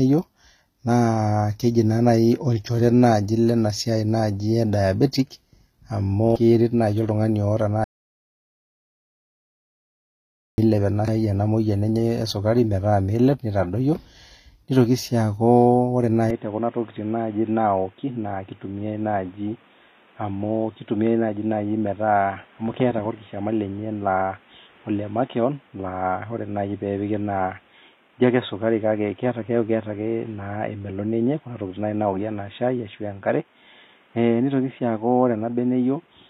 beneyio naa orchore lena siai e diabetic amuu keret oltungani oota meilep. Ore too ntokitin naawoki neeta orkishama lenye le makewon laijo esukari kake eeta emeloni enye. Ore iltunganak oota emoyian